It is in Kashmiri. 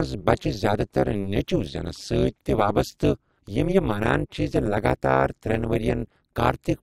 منٛز بَچہٕ زیادٕتر نیٚچٗوِ زیٚنَس سۭتۍ تہِ وابسطہٕ یِم یہِ مانان چھِ زِ لَگاتار ترٛیٚن ؤرِین کارتِکٕ